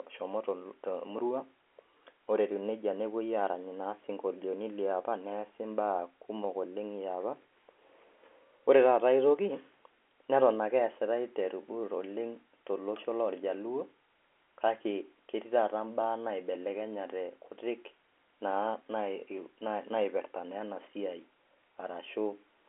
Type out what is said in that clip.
loshomo temurua ore etiu nejia nepuoi arany isinkolioni liapa neesi imbaa kumok oleng yiapa ore taata aetoki neton ake eesitai tero bur oleng tolosho lorjaluo kake ketii taata imbaa naibelekenyate kutik naa nae naipirrta naa ena siai arashu